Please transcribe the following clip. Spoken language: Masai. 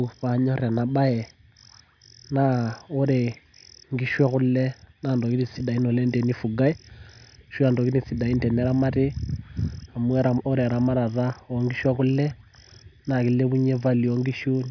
panyor enabae, naa ore nkishu ekule na ntokiting' sidain oleng' tenifugai, arashu ah ntokiting' sidain tene ramati, amu ore eramatata onkishu ekule, na kilepunye value onkishu,